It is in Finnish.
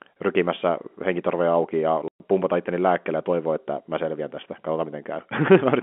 rykimässä henkitorveja auki ja pumpata itteni lääkkeellä ja toivoa, että mä selviän tästä. Katsotaan miten käy. mä